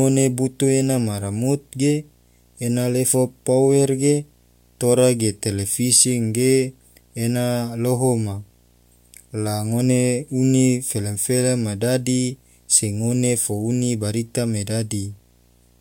ngone butu ena ma ramut ge ena lefo power ge tora ge televisi ngge ena loho ma la ngone uni felem-felem me dadi se ngone fo uni barita me dadi.